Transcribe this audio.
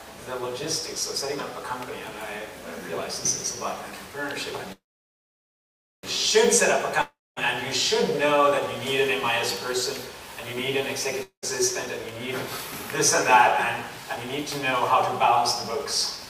the logistics of setting up a company, and I, I realize this is about entrepreneurship, and you should set up a and you should know that you need an MIS person, and you need an executive assistant, and you need this and that, and, and you need to know how to balance the books.